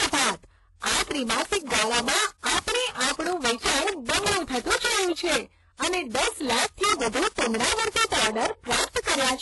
સુપ્રભાત. આ ત્રિમાસિક ગાળામાં આપણે આપણું વેચાણ બમણું થતું જોયું છે અને દસ લાખથી વધુ પુનરાવર્તિત ઓર્ડર પ્રાપ્ત કર્યા